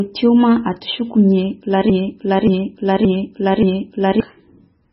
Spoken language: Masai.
tumor atushukunyie ilarin